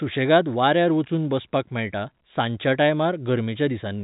सुशेगाद वाऱ्यार वचून बसपाक मेळटा, सांजच्या टायमार गर्मेच्या दिसांनी.